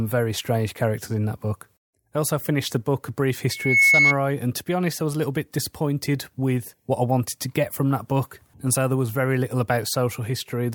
very strange characters in that book. I also finished the book, A Brief History of the Samurai, and to be honest, I was a little bit disappointed with what I wanted to get from that book. And so there was very little about social history, there